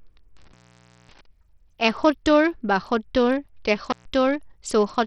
এসত্তৰ, বাসত্তৰ, তেসত্তৰ,